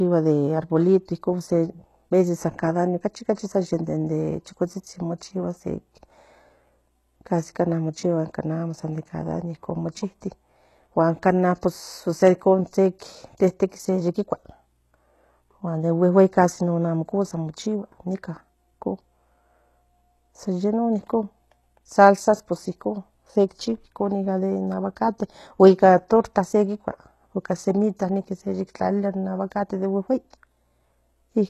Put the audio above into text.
chihua de arbolito veces cada año mi chigua de cana a amo chihua guan cana teteki non ye kikuas de neguehuei casi amo mo chigua salsas icon kikiua icon aguacate y ca torta ican cemita in guguei aguacate